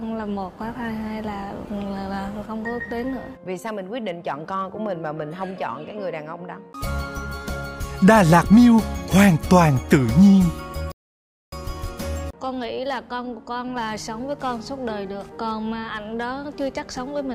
là một quá hai hai là, là là không có đến nữa vì sao mình quyết định chọn con của mình mà mình không chọn cái người đàn ông đó Đà Lạt Miêu hoàn toàn tự nhiên con nghĩ là con của con là sống với con suốt đời được còn mà anh đó chưa chắc sống với mình